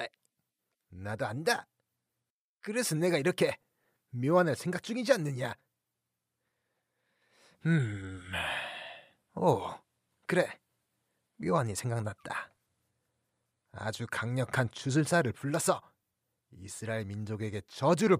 나도 안다. 그래서 내가 이렇게 묘안을 생각 중이지 않느냐. 음, 오, 그래. 묘한이 생각났다. 아주 강력한 주술사를 불러서 이스라엘 민족에게 저주를